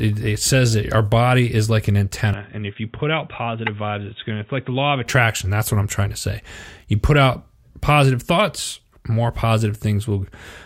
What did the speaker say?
it, it, says that our body is like an antenna, and if you put out positive vibes, it's gonna. It's like the law of attraction. That's what I'm trying to say. You put out positive thoughts, more positive things will